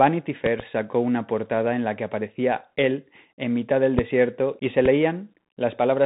Vanity Fair sacó una portada en la que aparecía él en mitad del desierto y se leían las palabras